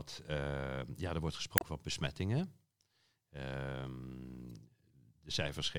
ja, er wordt gesproken van besmettingen. Ehm, de cijfers